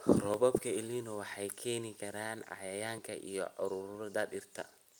Roobabka El Niño waxay keeni karaan cayayaanka iyo cudurrada dhirta.